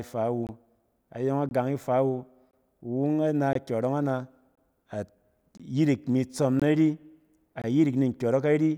ifa wu, ayɔng a gang ifa wu, iwu yɔng ana kyɔrɔng ana a yirik ni itsom ari, ayirik nkyɔrɔk ari,